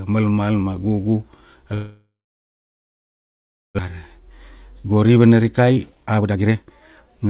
malmal ma gugu vaninara. Gori i vannarikai ava dia gire